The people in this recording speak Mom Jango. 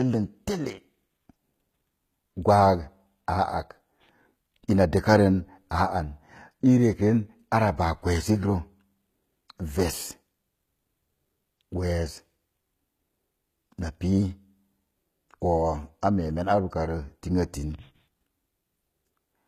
dəllən telle, gwaag, aaak, ina dəakarən aa an, ii rekren ara baar kweesikrə ves, wees na pii oo a meemen ar karo tingtin